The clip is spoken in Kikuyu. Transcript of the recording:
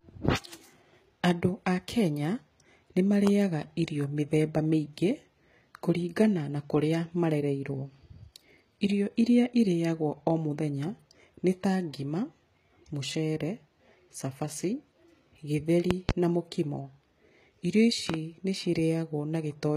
Andũ a kenya nĩ marĩaga irio mĩthemba mĩingĩ kũringana na kũrĩa marereirwo. Irio iria irĩagwo o mũthenya nĩ ta ngima, mũcere, cabaci, gĩtheti na mũkimo. Irio ici nĩ ciraagwo na gĩtowero